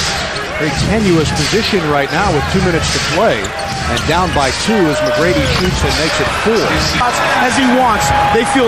very tenuous position right now with two minutes to play. And down by two as McGrady shoots and makes it four. As he wants, they feel